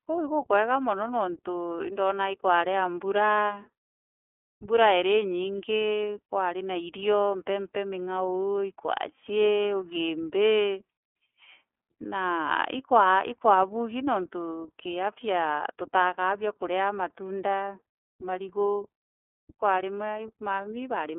kuu ikukwe ga mono niuntu indonaga ikwari na mbura mbura eri enyingi ikwari na irio mpempe mingao ikwacie ugimbii na ikwa ikwabugi niuntu kiafya tutanyaa biakuria matunda marigu ikwarimangwa mamii ibaremaga